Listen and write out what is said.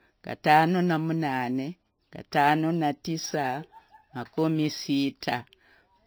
gatano na mnane. gatano na tisa. makomi sta.